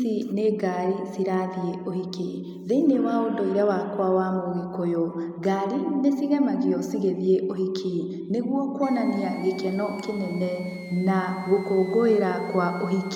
nĩ ngari cirathiĩ ũhiki, thĩiniĩ wa ũndũire wakwa wa mũgĩkũyũ ngari nĩ cigemagio cigĩthiĩ ũhiki nĩguo kuonania gĩkeno kĩnene na gũkũngũĩra kwa ũhiki